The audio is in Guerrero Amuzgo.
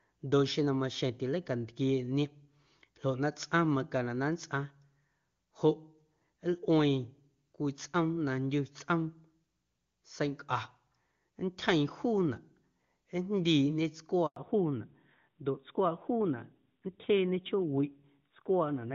ndoꞌ xjeⁿ na maxjeⁿ tileicantquieeꞌ niomꞌ ljoꞌ na tsꞌaⁿ macaⁿnaꞌ na nntsꞌaaⁿ joꞌ nlꞌueeⁿ cwii tsꞌoom na jndyu tsꞌoom seincꞌa nntyjeeⁿ juunaꞌ njndiiꞌñe tscwaaꞌnaꞌ ndoꞌ tscwaaꞌ juunaꞌ nntyjeeñe chjoowiꞌ tscwaaꞌnaꞌ na